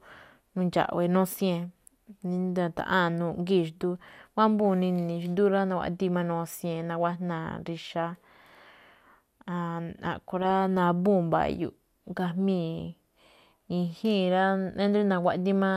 nundxa̱ꞌwe̱e̱, nusie̱n, na̱ta̱ꞌaa̱n nuꞌgíi̱ xndú, wámbuu̱n nini̱i̱ xndú rá, nawaꞌdii̱ máꞌ nosien nawajna̱a̱ rixa̱á. a̱ꞌkhue̱n rá nabúu̱n mba̱yo̱ꞌ gajmíi̱n i̱jíi̱n rá. Ído̱ nawaꞌdi̱í